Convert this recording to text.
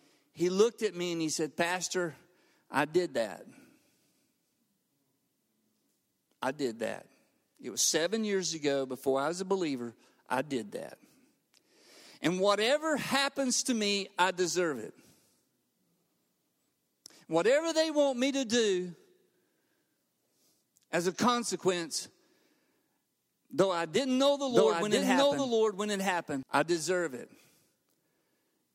he looked at me and he said, Pastor, I did that. I did that. It was seven years ago before I was a believer. I did that. And whatever happens to me, I deserve it. Whatever they want me to do, as a consequence, though I didn't know the Lord when it happened, I deserve it.